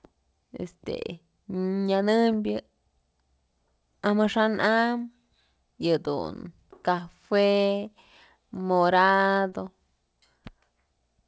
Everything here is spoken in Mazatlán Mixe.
este jedun nyanëmbyë amaxa'an am cajue, morado